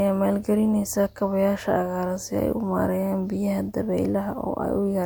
ayaa maalgelinaysa kaabayaasha cagaaran si ay u maareeyaan biyaha dabaylaha oo ay u